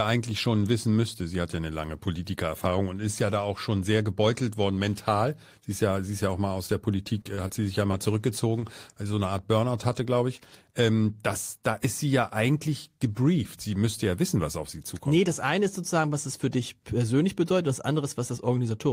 eigentlich schon wissen müsste. Sie hat ja eine lange Politikererfahrung und ist ja da auch schon sehr gebeutelt worden mental. Sie ist ja, sie ist ja auch mal aus der Politik, äh, hat sie sich ja mal zurückgezogen, weil also sie so eine Art Burnout hatte, glaube ich. Ähm, das, da ist sie ja eigentlich gebrieft. Sie müsste ja wissen, was auf sie zukommt. Nee, das eine ist sozusagen, was es für dich persönlich bedeutet, das andere ist, was das organisatorisch